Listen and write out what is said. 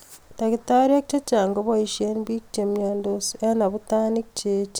Dakitariek chechang kopaishe biik chemiandos eng abutanik cheechen